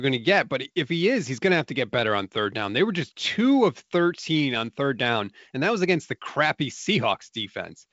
going to get. But if he is, he's going to have to get better on third down. They were just two of 13 on third down, and that was against the crappy Seahawks defense.